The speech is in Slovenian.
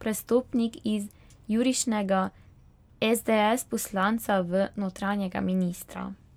prestopnik iz jurišnega esdees poslanca v notranjega ministra.